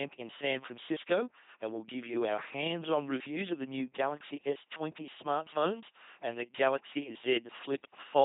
in San Francisco, and we'll give you our hands on reviews of the new Galaxy S20 smartphones and the Galaxy Z Flip